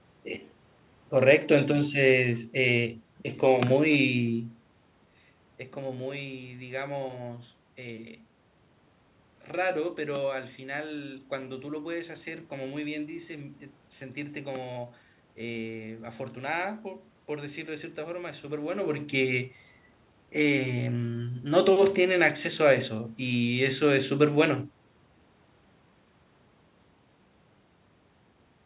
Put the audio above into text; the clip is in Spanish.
eh, correcto, entonces eh, es como muy... Es como muy, digamos, eh, raro, pero al final, cuando tú lo puedes hacer, como muy bien dices, eh, sentirte como eh, afortunada, por, por decirlo de cierta forma, es súper bueno porque eh, no todos tienen acceso a eso y eso es súper bueno.